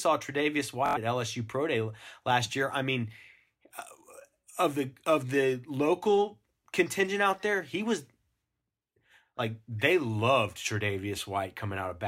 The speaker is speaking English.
saw Tre'Davious White at LSU Pro Day last year. I mean, of the of the local contingent out there, he was like they loved Tre'Davious White coming out of